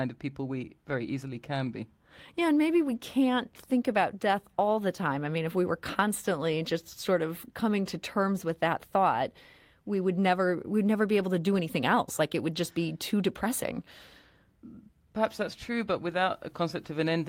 of people we very easily can be. Yeah, and maybe we can't think about death all the time. I mean, if we were constantly just sort of coming to terms with that thought, we would never we'd never be able to do anything else. Like it would just be too depressing. Perhaps that's true, but without a concept of an ending,